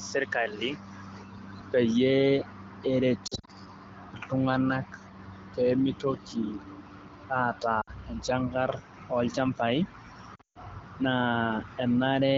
serikali peyie eret itung'anak pee mitoki aata enchangar oolchambai naa enare